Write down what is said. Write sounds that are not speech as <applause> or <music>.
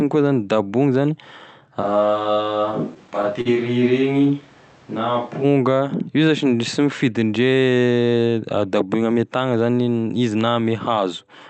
koa zany dabohiny zany: <hesitation> batery regny na amponga io zash ndre sy mifidy ndre a daboigny ame tagna zany izy na ame hazo